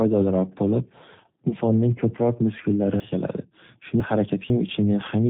foydaliroq bo'lib, insonning ko'proq muskullari harakatga keladi. Shuning uchun men